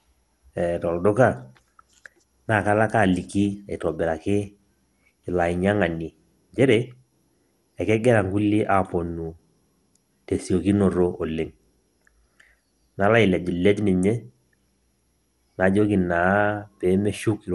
tolduka, na kalo ake aliki aitobiraki ilo ainyang'ani njere, ekegira nkulie aponu tesiokinoto oleng. Nalo alejlej ninye, najoki naa pemeshuk